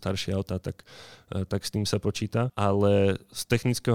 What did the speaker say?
staršie autá, tak, eh, tak s tým sa počíta. Ale z technického